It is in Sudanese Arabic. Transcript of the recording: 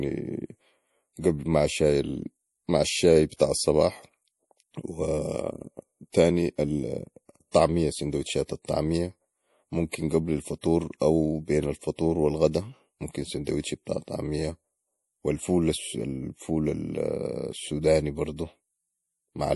يعني مع الشاي بتاع الصباح وتاني الطعميه سندوتشات الطعميه ممكن قبل الفطور او بين الفطور والغداء ممكن سندويش بتاع طعميه والفول السوداني برضو مع